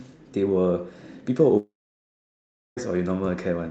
they were people will always or you normal acad [one]